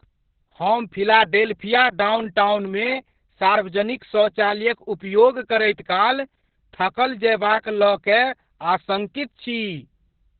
हम फिलाडेल्फिया डाउनटाउनमे सार्वजनिक शौचालयक उपयोग करैत काल ठकल जएबाक लऽ कए आशङ्कित छी।